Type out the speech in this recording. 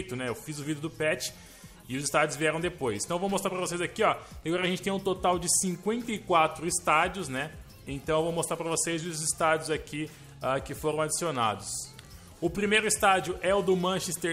né? Eu fiz o vídeo do patch e os estádios vieram depois. Então eu vou mostrar para vocês aqui, ó. Agora a gente tem um total de 54 estádios, né? Então eu vou mostrar para vocês os estádios aqui uh, que foram adicionados. O primeiro estádio é o do Manchester